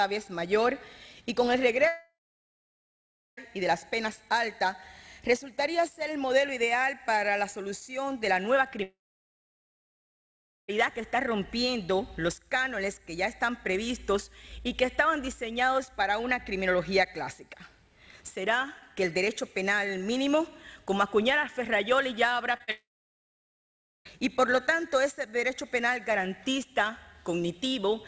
vez mayor y con el regreso y de las penas altas, resultaría ser el modelo ideal para la solución de la nueva criminalidad que está rompiendo los cánones que ya están previstos y que estaban diseñados para una criminología clásica. ¿Será que el derecho penal mínimo, como acuñara a Ferrayoli, ya habrá perdido y por lo tanto ese derecho penal garantista, cognitivo,